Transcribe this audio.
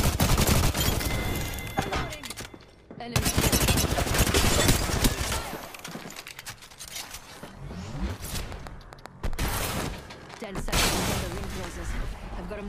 seconds until the ring closes. I've got to